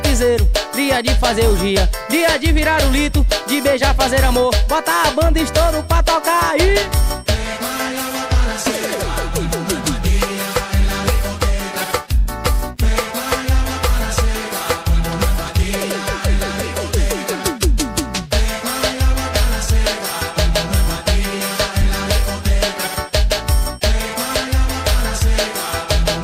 piseiro, dia de fazer o dia, dia de virar o lito, de beijar, fazer amor, bota a banda estouro pra